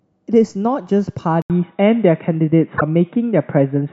it is not just parties and their candidates are making their presence